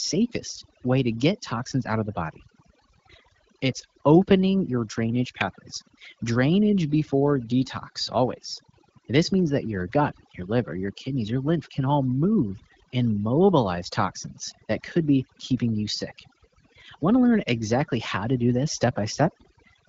safest way to get toxins out of the body. It's opening your drainage pathways. Drainage before detox, always. This means that your gut, your liver, your kidneys, your lymph can all move and mobilize toxins that could be keeping you sick. Want to learn exactly how to do this step by step?